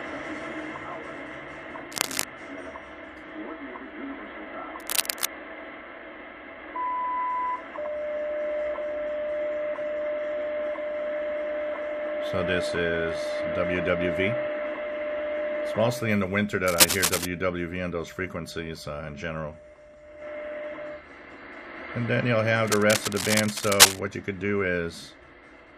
So this is WWV. It's mostly in the winter that I hear WWV on those frequencies uh, in general. And then you'll have the rest of the band, so what you could do is